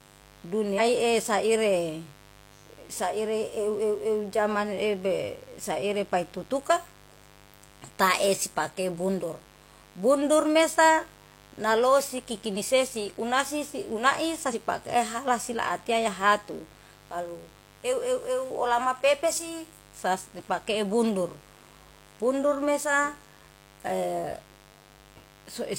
duniae saire, saire euw euw jaman ebe saire paitutuka taesi pake bundur. Bundur mesa nalosi kikini sesi unasisi unaisasi pakehala sialatia hatu. Kalu euw euw euw olma pepesi sase pake bundur, bundur mesa e